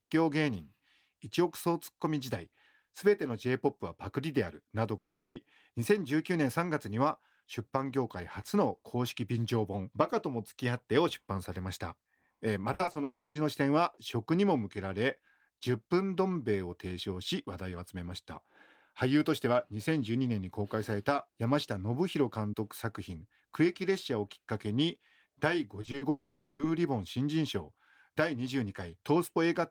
境芸人、一億総ツッコミ時代、すべての J-POP はパクリであるなどり、2019年3月には出版業界初の公式便乗本、バカとも付き合ってを出版されました。えー、またそのの視点は食にも向けられ、10分どん兵衛を提唱し話題を集めました。俳優としては2012年に公開された山下信弘監督作品「区域列車」をきっかけに第55ルーリボン新人賞第22回トースポ映画